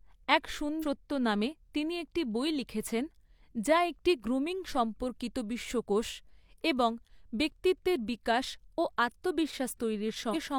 এক সুন্দর সত্য' নামে তিনি একটি বই লিখেছেন, যা একটি 'গ্রুমিং সম্পর্কিত বিশ্বকোষ এবং ব্যক্তিত্বের বিকাশ ও আত্মবিশ্বাস তৈরির সঙ্গে